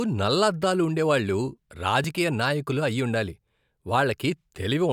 నల్ల అద్దాలు ఉండేవాళ్ళు రాజకీయ నాయకులు అయ్యుండాలి, వాళ్లకి తెలివి